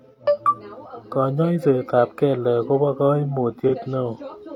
Kanyoisetab kelek kobo kaimutiet neo